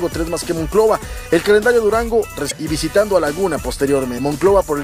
tres más que Monclova. El calendario Durango y visitando a Laguna posteriormente. Monclova por el